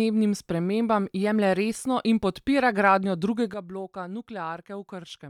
podnebnim spremembam jemlje resno in podpira gradnjo drugega bloka nuklearke v Krškem.